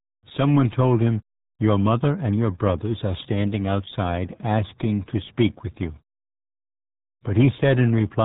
Someone told him, Your mother and your brothers are standing outside asking to speak with you. But he said in reply